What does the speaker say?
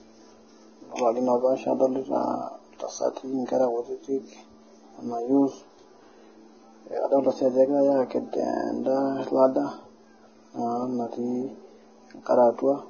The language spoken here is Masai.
adolita ntasati, nkera kutitik, Kuna youths. Adolita si ajo ekijare aked enda ladder naa natii enkare atua.